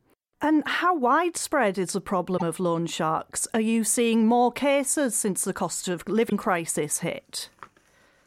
And how widespread is the problem of loan sharks? Are you seeing more cases since the cost of living crisis hit?